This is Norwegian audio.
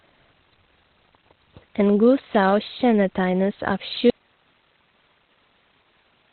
- En god sau kjennetegnes av